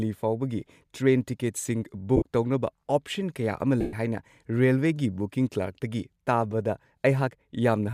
ꯐꯥꯎꯕꯒꯤ ꯇ꯭ꯔꯦꯟ ꯇꯤꯀꯦꯠꯁꯤꯡ ꯕꯨꯛ ꯇꯧꯅꯕ ꯑꯣꯞꯁꯟ ꯀꯌꯥ ꯑꯃ ꯍꯥꯏꯅ ꯔꯦꯜꯋꯦꯒꯤ ꯕꯨꯀꯤꯡ ꯀ꯭ꯂꯔꯛꯇꯒꯤ ꯇꯥꯕꯗ ꯑꯩꯍꯥꯛ ꯌꯥꯝꯅ